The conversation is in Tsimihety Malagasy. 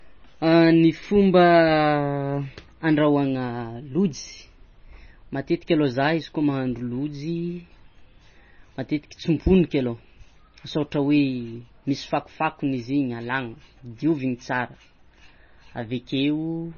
Ny fomba handrahoana lojy, matetika lo zah izy koa mahandro lojy matetiky tsomponiko aloha sao ohatra hoe misy fakofakony izy igny alana dioviny tsara avekeo,